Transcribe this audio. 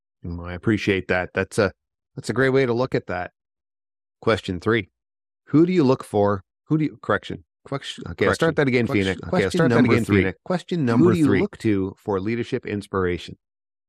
Mm, I appreciate that. That's a that's a great way to look at that. Question 3. Who do you look for? Who do you correction? Question. Okay, I'll start that again, Fina. Question mm-hmm. number 3. Who do you look to for leadership inspiration?